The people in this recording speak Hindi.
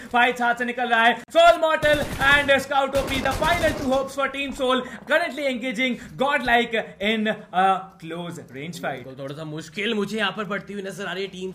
फाइट हाथ से निकल guy, Soul Mortal and Scout OP, the final two hopes for Team Soul, currently engaging godlike in a close range fight. थोड़ा सा मुश्किल मुझे यहाँ पर पड़ती हुई नजर आ रही है टीम